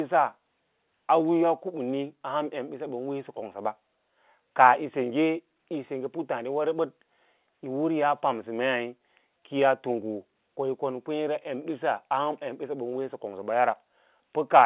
embisa a wiiya kubun a ham embies ban weesa kangba kaah yi segga yas sengge pullasbiwa rabad yaa pansa mee kiyaa tungge kayi kon kwaara embias a ham embiss ban weesa kongsa ba pa kaa